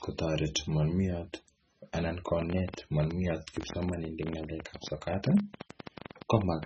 kotoret mwalimuyat anan konet mwalimuyat kipsomaninik en ng'alekab sokat ko